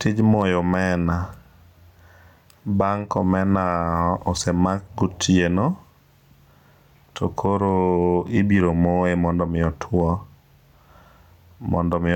tij moyo omena bang' ka omena osemak gotieno, Tokoro ibiro moye mondo mi ouo mondo mi